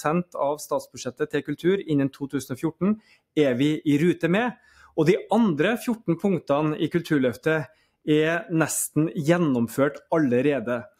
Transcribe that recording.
av statsbudsjettet til kultur innen 2014, er vi i rute med. Og de andre 14 punktene i Kulturløftet er nesten gjennomført allerede.